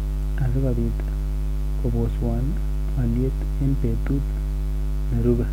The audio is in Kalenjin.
asikobit koboswon alyet en betut nerube